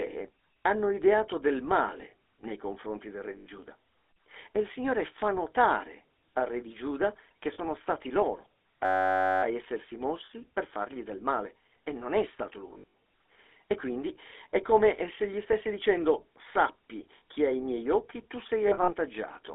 re hanno ideato del male nei confronti del re di Giuda. E il Signore fa notare al re di Giuda che sono stati loro a essersi mossi per fargli del male, e non è stato lui. E quindi è come eh, se gli stesse dicendo sappi che ai miei occhi tu sei avvantaggiato,